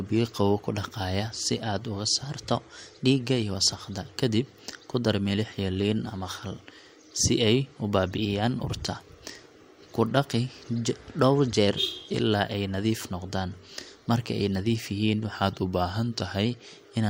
biyo qabow ku dhaqaya si aad uga saarto dhiigga iyo wasakhda. Kadib, ku dar milix iyo liin ama khal, si ay u baabi’iyaan urta. Ku dhaqi dhowr jeer illaa ay nadiif noqdaan. Marka ay nadiif yihiin, waxaad u baahan tahay inaad